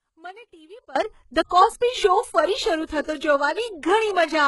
મને ટીવી પર "the Cosby Show" ફરી શરૂ થતો જોવાની ઘણી મજા